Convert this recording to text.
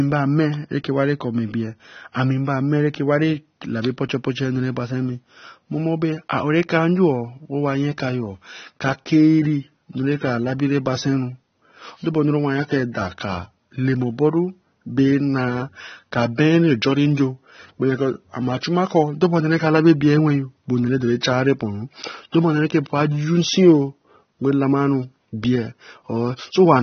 bae ame rake bari kombe, ame rake bari komebe ame me wey baṅ pocho pocho anu nemi. a bienri ajurinjo. amachuma kor darobone ka labi ebie nweyo bae onee way dore charu oponru, to nonne kara jun nsinyo wey lamaru bie or so way